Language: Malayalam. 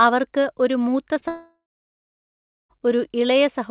അവർക്ക് ഒരു മൂത്ത ഒരു ഇളയ